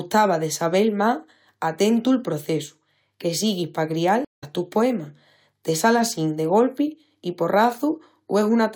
gustava de sabél más a tentu'l processu que siguis pa crial las tus poemas, te sal assín de golpi i porrazu o es una